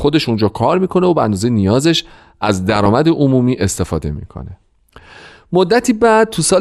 خودش اونجا کار میکنه و به اندازه نیازش از درآمد عمومی استفاده میکنه مدتی بعد تو سال